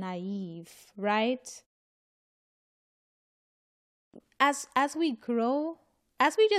naive, right? as as we grow, as we